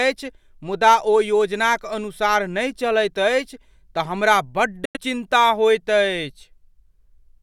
अछि मुदा ओ योजनाक अनुसार नहि चलैत अछि तँ हमरा बड्ड चिन्ता होइत अछि।